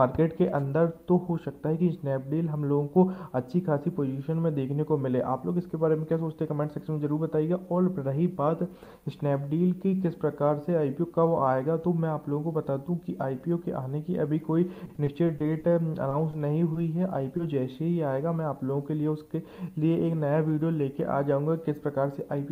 market के अंदर तो हो सकता है कि स्नैपडील हम लोगों को अच्छी खासी पोजीशन में देखने को मिले आप लोग इसके बारे में क्या सोचते हैं कमेंट सेक्शन में ज़रूर बताइएगा और रही बात स्नैपडील की किस प्रकार से आई कब आएगा तो मैं आप लोगों को बता दूँ कि आई के आने की अभी कोई निश्चित डेट अनाउंस नहीं हुई है आई जैसे ही आएगा मैं आप लोगों के लिए उसके लिए एक नया वीडियो लेके आ जाऊँगा किस प्रकार से आई